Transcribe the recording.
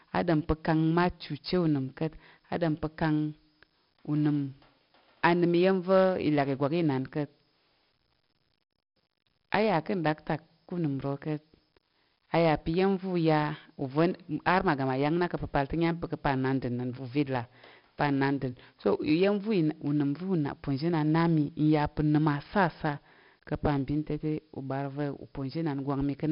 a ɗom pa̱ kang ma "cushe unəm ka̱t, a ɗom pa̱ kang unəm a əm iya̱m va̱ i lak ìgwak inan ka̱t. A ya ka̱ nɗaktak ka̱ unəm ro ka̱t. A ya pa̱ iya̱m va̱ uya har ma ga ma yang na ka̱ pəpal te a nyam pa̱ ka̱ apal nnandər nandər va u va̱ i là. Ka̱ apal nnanɗər, so iya̱m va̱ u unəm va̱ uponzhi inan na mi iya pa̱ n nəm a "sasa" ka̱ apal mbin ta̱ te ubar va uponzhi inan gwang mi ka̱